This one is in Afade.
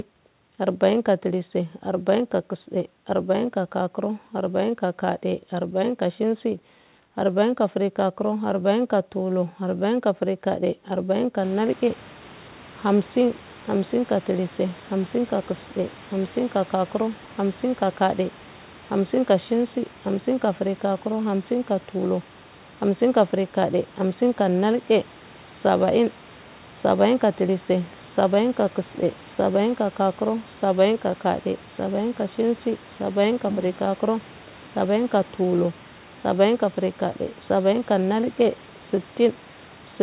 arbain kalise arbainka kakisde arbainka kaga arbainka kagade arbainka shensi arbainka girgakuro arbainka tulur arbainka grigade arbainka nalge hamsin hamsinkatlise hamsinka kakisde hamsinka kaga hamsinka kagade hamsinka shensi hamsinka girgakuro hamsinka tulur hamsinka grigade hamsinka nalge sabin sabain kalise sabainka kakisde sabainka kaga sabainka kagade sabainka shensi sabainka girgakuro sabainka tulur sabainka grigade sabainka nalge sitinka